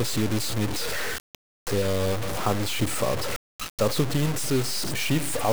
passiert ist mit der Handelsschifffahrt. Dazu dient das Schiff